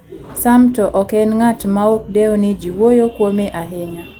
Sam to ok en ng'at maok dew ni ji wuoyo kuome ahinya.